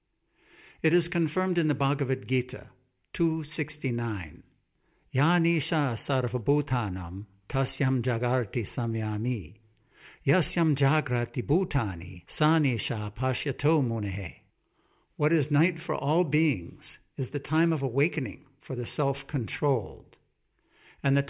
It is confirmed in the Bhagavad Gita 269 Yanisha Sarvabhutanam Tasyam Jagarti Samyami Yasyam jagrati bhutani sanisha pashyato munehe. What is night for all beings is the time of awakening for the self controlled. And the